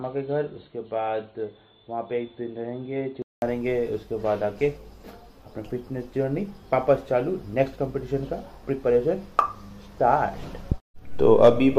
के घर उसके बाद वहाँ पे एक दिन रहेंगे चिल मारेंगे उसके बाद आके अपना फिटनेस जर्नी वापस चालू नेक्स्ट कंपटीशन का प्रिपरेशन स्टार्ट तो अभी